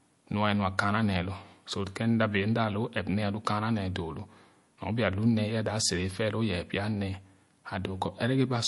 nga nu kaana nee lo so doo ken mda bee mda. loo ɛp nee alu kaana doo lo nu bee a hu nee e a dap sere. efɛɛloo ye pya nee a doo kɔ ɛgere ba